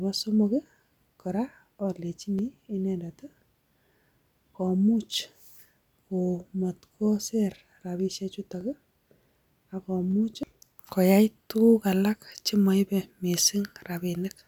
somok kora olenyini inendet komuch koyai tuguuk alak chemoibe missing rabinik.